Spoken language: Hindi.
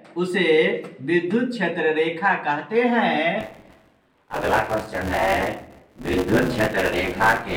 उसे विद्युत क्षेत्र रेखा कहते हैं अगला क्वेश्चन है विद्युत क्षेत्र रेखा के